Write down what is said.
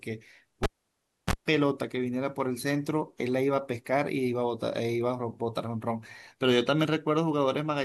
pelota que viniera por el centro, él la iba a pescar y iba a botar, e iba a ro- botar jonrón. Pero yo también recuerdo jugadores